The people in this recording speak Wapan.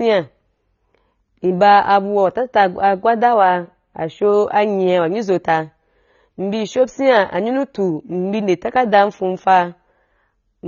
psyían i ba abu wa tata ah gwadaiwa asho anyia wa nyozota mbi asho pyim my tu mbi nde takada nfon fa